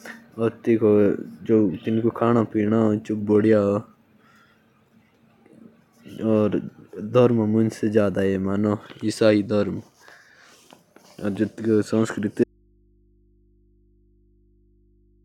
हैं। और वहाँ इसाई धर्म को भी